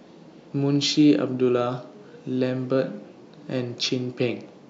Munshi Abdullah Lambert and Chin Peng